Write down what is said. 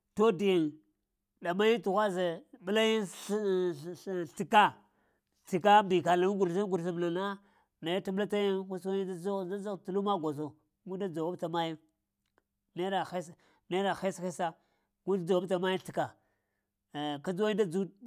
tadyiŋ ɗamayiŋ tughwazee ɓəlayiŋ sləka təka mbikalŋ gurzum-gurzum na na naye tə ɓlatayiŋ tə lumma gwozo gu da dza-wabta mayiŋ naira hesa, naira hes-hesa gu dzeɗ mayiŋ təka, ah kədzuwayiŋ